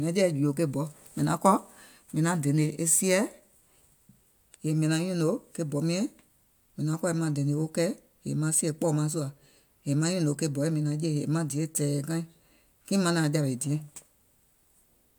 ke bɔ, mìŋ naŋ kɔ̀ mìŋ naŋ dènè e sieɛ̀, yèè mìŋ naŋ nyùnò ke bɔ miɛ̀ŋ yèè maŋ kɔ̀ maŋ dènè wo kɛì yèè maŋ sìè kpɔ̀ɔ̀maŋ sùà, yèè maŋ nyùnò ke bɔɛ̀ mìŋ naŋ jè yèè maŋ diè tɛ̀ɛ̀ kaiŋ, kiŋ maŋ nàaŋ jàwè diɛŋ.